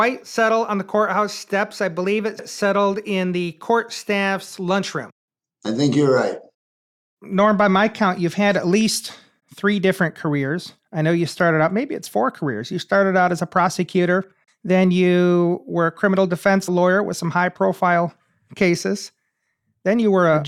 quite settle on the courthouse steps. I believe it settled in the court staff's lunchroom. I think you're right. Norm, by my count, you've had at least three different careers. I know you started out, maybe it's four careers. You started out as a prosecutor, then you were a criminal defense lawyer with some high profile cases. Then you were a